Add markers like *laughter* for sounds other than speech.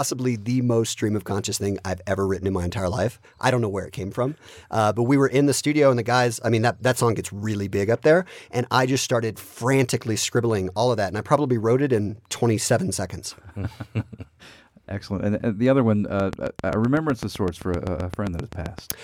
possibly the most stream of conscious thing I've ever written in my entire life. I don't know where it came from, uh, but we were in the studio, and the guys. I mean, that that song gets really big up there, and I just started frantically scribbling all of that, and I probably wrote it in 27 seconds. *laughs* Excellent. And, and the other one, uh, a remembrance of sorts for a, a friend that has passed.